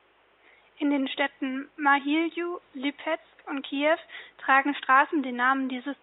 In den Städten Mahiljou, Lipezk und Kiew tragen Straßen den Namen dieses